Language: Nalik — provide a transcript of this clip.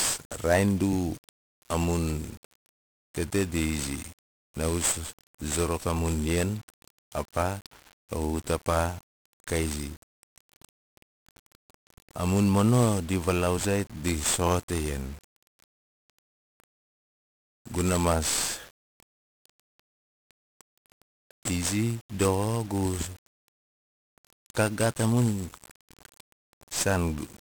raain du a mun atete di izi, naagun suruk a mun a mun ian a paa, ka ut a paa, ka izi. A mun mono di valaau zaait, di soxot a ian. Guna maas izi doxo gu ka gaat a mun saan